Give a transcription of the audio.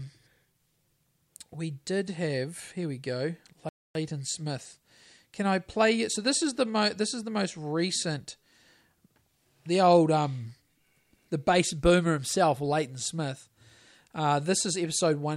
we did have. Here we go, Leighton Smith. Can I play it? So this is the mo- this is the most recent. The old um, the bass boomer himself, Leighton Smith. Uh, this is episode